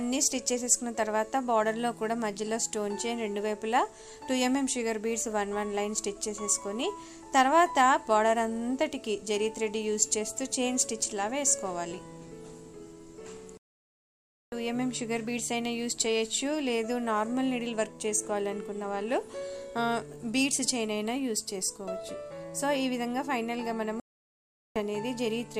అన్నీ స్టిచ్ చేసేసుకున్న తర్వాత బార్డర్లో కూడా మధ్యలో స్టోన్ చైన్ రెండు వైపులా two MM sugar beads one one line stitch చేసేసుకొని తర్వాత బార్డర్ అంతటికి జరీ థ్రెడ్ యూస్ చేస్తూ చైన్ స్టిచ్ వేసుకోవాలి ఎంఎం షుగర్ బీడ్స్ అయినా యూస్ చేయొచ్చు లేదు నార్మల్ నీడిల్ వర్క్ చేసుకోవాలనుకున్న వాళ్ళు బీడ్స్ చైన్ అయినా యూస్ చేసుకోవచ్చు సో ఈ విధంగా ఫైనల్గా మనము అనేది జరీ